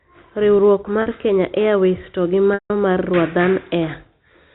Riwruok mar Kenya Airways to gi mano mar Rwandan Air